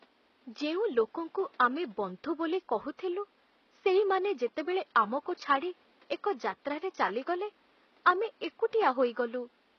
ଯେଉଁ ଲୋକଙ୍କୁ ଆମେ ବନ୍ଧୁ ବୋଲି କହୁଥିଲୁ ସେଇମାନେ ଯେତେବେଳେ ଆମକୁ ଛାଡ଼ି ଏକ ଯାତ୍ରାରେ ଚାଲିଗଲେ, ଆମେ ଏକୁଟିଆ ହୋଇଗଲୁ।